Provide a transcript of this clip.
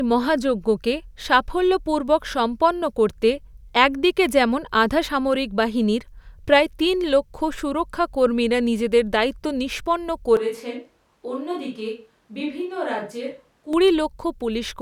মহাযজ্ঞকে, সাফল্যপূর্বক সম্পন্ন করতে, একদিকে যেমন আধা সামরিক বাহিনীর, প্রায় তিন লক্ষ সুরক্ষাকর্মীরা নিজেদের দায়িত্ব নিষ্পন্ন করেছেন, অন্যদিকে, বিভিন্ন রাজ্যের কুড়ি লক্ষ পুলিশকর্মী